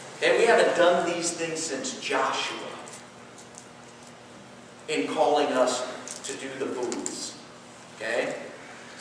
And we haven't done these things since Joshua in calling us to do the booths. Okay?